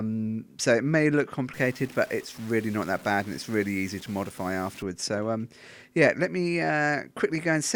Um, so it may look complicated, but it's really not that bad and it's really easy to modify afterwards. So um, yeah, let me uh, quickly go and set